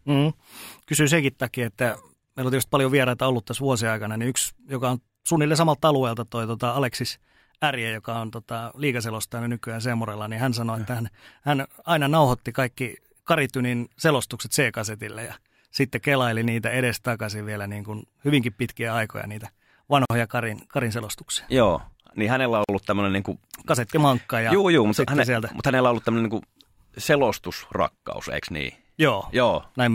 Mm. Kysyn senkin takia, että meillä on tietysti paljon vieraita ollut tässä vuosien aikana, niin yksi, joka on suunnilleen samalta alueelta, toi tota Aleksis Ärje, joka on tota, liikaselostajana niin nykyään Seemorella, niin hän sanoi, että hän, hän aina nauhoitti kaikki Karitynin selostukset C-kasetille ja sitten kelaili niitä edestakaisin vielä niin kuin hyvinkin pitkiä aikoja niitä vanhoja Karin, Karin selostuksia. Joo, niin hänellä on ollut tämmöinen niin kuin... Kasettimankka ja juu, juu, mutta, häne, sieltä... mutta hänellä on ollut tämmöinen niin kuin selostusrakkaus, eikö niin? Joo, Joo, näin